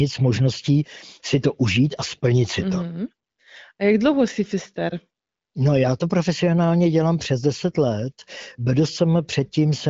možností si to užít a splnit si to. Mm-hmm. A jak dlouho jsi fister? No já to profesionálně dělám přes 10 let. Byl jsem předtím jsem